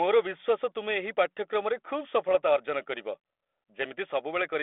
ମୋର ବିଶ୍ୱାସ ତୁମେ ଏହି ପାଠ୍ୟକ୍ରମରେ ଖୁବ୍ ସଫଳତା ଅର୍ଜନ କରିବ, ଯେମିତି ସବୁବେଳେ